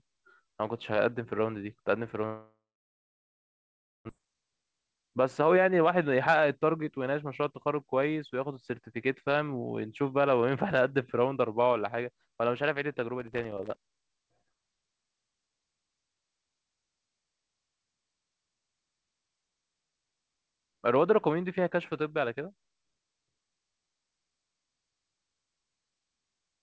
ما كنتش هقدم في الراوند دي كنت هقدم في الراوند بس اهو يعني الواحد يحقق التارجت ويناقش مشروع التخرج كويس وياخد السيرتيفيكيت فاهم ونشوف بقى لو ينفع نقدم في راوند اربعه ولا حاجه ولا مش عارف اعيد التجربه دي تاني ولا لا الرواد الرقميين دي فيها كشف طبي على كده